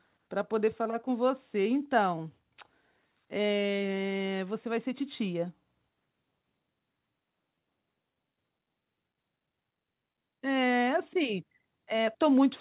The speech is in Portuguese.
Para poder falar com você. Então, é, você vai ser titia. É, assim, é, tô muito